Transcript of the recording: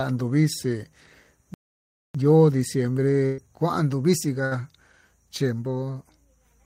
no'o vixii yo'ó diciembre kuan no'o vixinguá chiempo